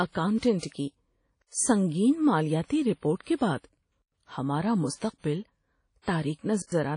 accountant کی سنگین مالیاتی رپورٹ کے بعد ہمارا مستقبل تاریک نظر